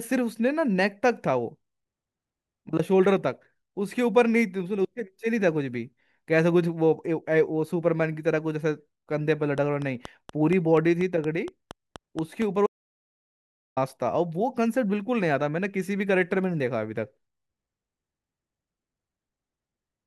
सिर्फ उसने ना नेक तक था वो मतलब शोल्डर तक उसके ऊपर नहीं थी, उसने उसके नीचे नहीं था कुछ भी कैसा कुछ वो ए, ए, वो सुपरमैन की तरह कुछ ऐसा कंधे पे लटक रहा नहीं पूरी बॉडी थी तगड़ी उसके ऊपर मास्क था और वो कंसेप्ट बिल्कुल नहीं आता मैंने किसी भी करेक्टर में नहीं देखा अभी तक